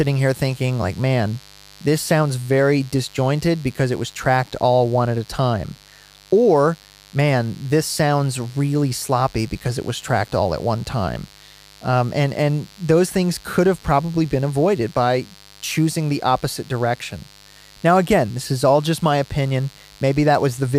sitting here thinking, like, man, this sounds very disjointed because it was tracked all one at a time. Or, man, this sounds really sloppy because it was tracked all at one time. Um, and and those things could have probably been avoided by choosing the opposite direction. Now, again, this is all just my opinion. Maybe that was the